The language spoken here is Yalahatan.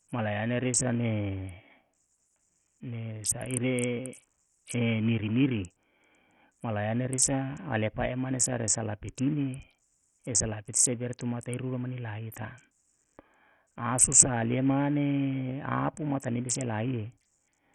malayane risa ni saire e miri miri, malayane risa alepa e mane sa resa lapitine esa lahae piti se biar tumata eru olama ni lai tam, a susa alie mane apu matane bisa elaie